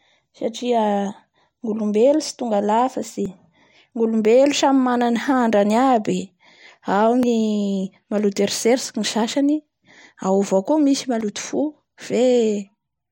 satria ny olombelo tsy tonga lafatsy ny olombelo samy mana ny handrany aby, ao ny maoto eritseritsy ny sasany ao avao koa misy maoto fo fe